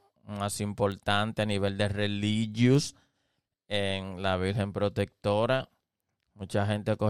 más importante a nivel de religios en la Virgen Protectora Mucha gente